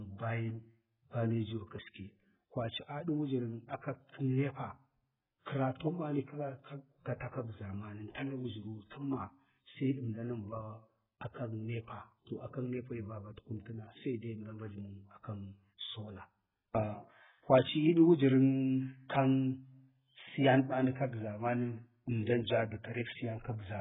bayin vaniyi diiwa kəske, kwaci ada wujərən akatkən NEPA kəraton bani kəraton kafa kag zamanən tala wujəru tamma se əmdan ba akan kan NEPA to akan NEPA yi va batkwam təna se de akan solar kwaci iidən wujərən kan siyan bani kak zamanən əmdn jaa du karen kak siyan kak